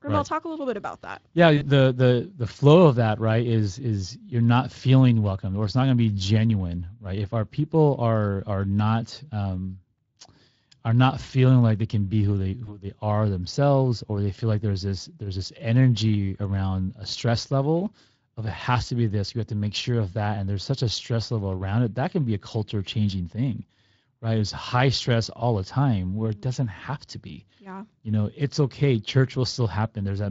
Ramel, right. talk a little bit about that. Yeah, the the the flow of that, right, is is you're not feeling welcome, or it's not going to be genuine, right? If our people are are not um, are not feeling like they can be who they who they are themselves, or they feel like there's this there's this energy around a stress level of it has to be this. You have to make sure of that, and there's such a stress level around it that can be a culture changing thing right? It's high stress all the time where it doesn't have to be. Yeah. You know, it's okay. Church will still happen. There's that